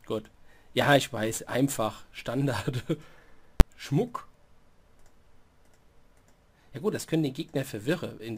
gut. Ja, ich weiß, einfach, Standard. Schmuck. Ja gut, das können den Gegner verwirren. In